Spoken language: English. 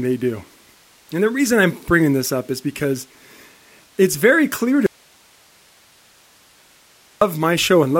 they do. And the reason I'm bringing this up is because it's very clear to love my show and